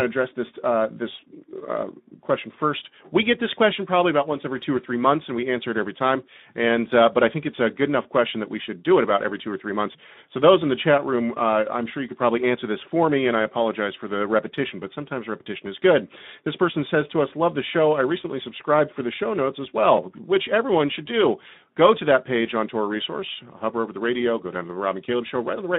address this uh, this uh, question first. We get this question probably about once every two or three months, and we answer it every time. And uh, but I think it's a good enough question that we should do it about every two or three months. So those in the chat room, uh, I'm sure you could probably answer this for me, and I apologize for the repetition, but sometimes repetition is good. This person says to us, "Love the show. I recently subscribed for the show notes as well, which everyone should do." go to that page on Torah Resource, hover over the radio, go down to the Rob and Caleb Show. Right on the right